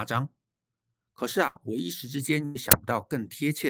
张，可是啊我一时之间也想不到更贴切